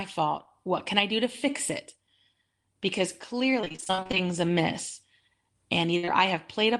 fault? What can I do to fix it? Because clearly something's amiss. And either I have played a